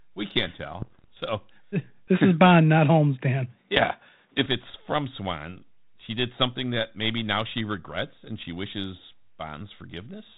we can't tell. So this is Bond, not Holmes, Dan. Yeah, if it's from Swann, she did something that maybe now she regrets and she wishes Bond's forgiveness,